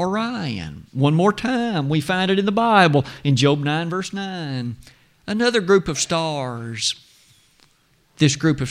Orion. One more time, we find it in the Bible in Job 9, verse 9. Another group of stars. This group of